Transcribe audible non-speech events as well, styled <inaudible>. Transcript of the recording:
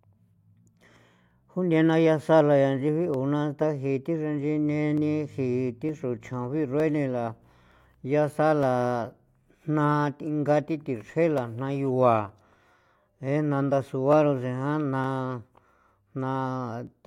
<noise> junthe na yasala ya inchi jiu na taji thi xra nch'i jine ni e jio thi <noise> xro chjan bairue <noise> nila yaasala jna th'inga thi thichrjenla jna yugua <noise> jei na ndasuaro ncheja jna jna